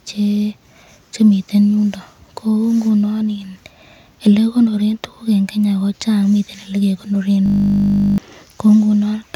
chemiten yuu niton kouu ng'unon elee kikonoren tukuk en Kenya kochang, miten else kekonoren kou ng'unon